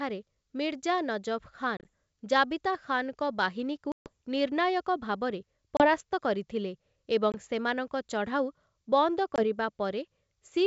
ମିର୍ଜା ନଜଫ୍‌ ଖାନ୍‌ ଜାବିତା ଖାନଙ୍କ ବାହିନୀକୁ ନିର୍ଣ୍ଣାୟକ ଭାବରେ ପରାସ୍ତ କରିଥିଲେ ଏବଂ ସେମାନଙ୍କ ଚଢ଼ାଉ ବନ୍ଦ କରିବା ପରେ